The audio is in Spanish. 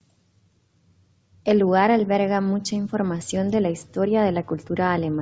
El lugar alberga mucha información de la historia de la cultura alemana.